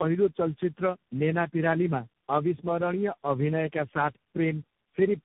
पहिलो चलचित्र नेनापिरालीमा अविस्मरणीय अभिनयका साथ प्रेम फेरि